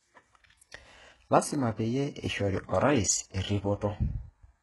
Lasima peyie ishori orais erripoto